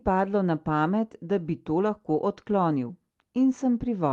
padlo na pamet, da bi to lahko odklonil, in sem privolil.